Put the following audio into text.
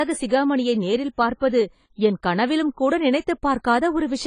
சிகாமணியை நேரில் பார்ப்பது என் கனவிலும் கூட நினைத்துப் பார்க்காத ஒரு